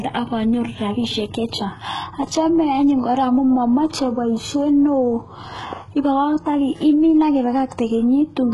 akanyoru robishek che chang. Achame anyun kora amun mamache boishe neoo imine akibakakte en kenyit, tun